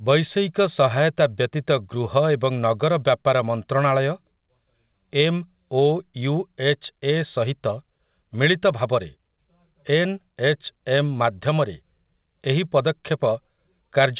ବୈଷୟିକ ସହାୟତା ବ୍ୟତୀତ ଗୃହ ଏବଂ ନଗର ବ୍ୟାପାର ମନ୍ତ୍ରଣାଳୟ, M. O. U. H. A., ସହିତ ମିଳିତ ଭାବରେ ଏନ୍‌.ଏଚ୍.ଏମ୍. ମାଧ୍ୟମରେ ଏହି ପଦକ୍ଷେପ